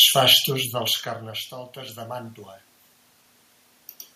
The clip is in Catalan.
fastos dels carnestoltes de Màntua.